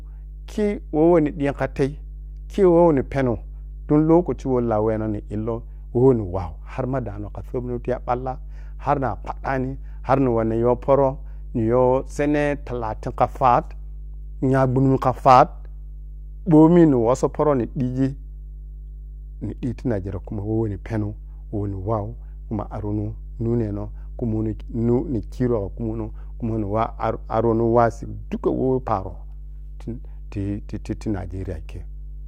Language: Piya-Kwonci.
khewowo ni ɓiya khatei khe khe wo wohni peno tun lokaci woh laweno ni illor weh ni wau harma dano kha sobno tiya balla har na kpaɓɓani harni wanna yo poro ni sene tala kha fat nyagbunum kha fat. Bohmi ni woso poro ni ɓighi, niɓiti nigeria khumo wo wehni penou we wehni wau thuma arono nuneno, khumo na nine khiro kha khumo no khuma ni wa ar arono wa sighi duka wo woh paro ti ti ti nigeria khe